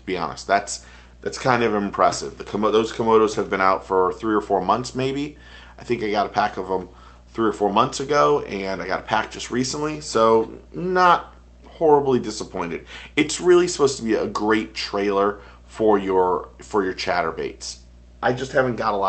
be honest. That's that's kind of impressive. The those Komodos have been out for three or four months, maybe. I think I got a pack of them three or four months ago, and I got a pack just recently. So not horribly disappointed. It's really supposed to be a great trailer for your for your chatter baits. I just haven't got a lot